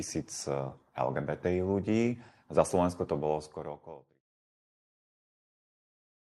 tisíc e, LGBTI ľudí. Za Slovensko to bolo skoro okolo 3 tisíc ľudí. E,